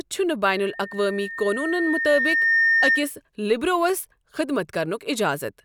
چھُنہٕ بین الاقوٲمی قونونَن مُطٲبِق أکِس لِبروَس خدمت کرنُک اِجازت۔